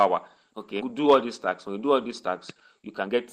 power okay do all these tax when you do all these tax you can get